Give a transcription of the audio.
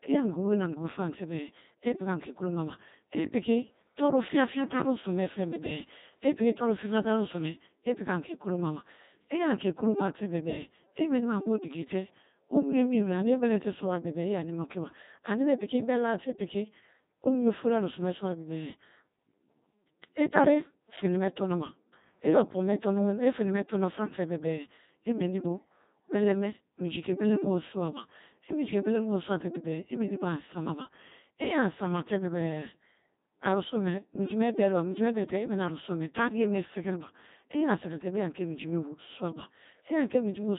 i ani gugu na ani gugu famate i piki ani ke kuromaba, i piki toru fiafia were arusum me fembebe-e, i piki toru fiafia te arusume i piki ani ke kuromaba, i ami ke kuroma te bebe-e i aneme okiba meme piki ibelara te owin ofori arusum me soba-i bebe i teri fini me tonoba, i opo me tono wenii i fini me tono famte bebe-e i meni bo beleme, bo swaba; i minji ke beleme bo swate-e i meni bo ani swaba. i ani samate bebe-e arusum me minji me deri wa minji me deri te i meni arusun me teriye me sikiri ba, i ani sikiri te meni piki ke minji me bo swaba i minji me bo